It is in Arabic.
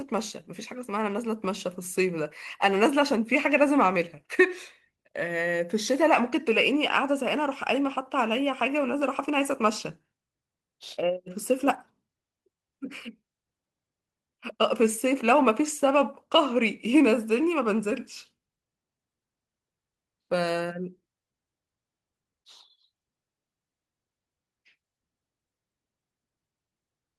اتمشى مفيش حاجه اسمها انا نازله اتمشى في الصيف ده انا نازله عشان في حاجه لازم اعملها آه، في الشتاء لا ممكن تلاقيني قاعده زهقانه اروح قايمه حاطه عليا حاجه ونازله رايحه فين عايزه اتمشى آه، في الصيف لا آه، في الصيف لو ما فيش سبب قهري ينزلني ما بنزلش ف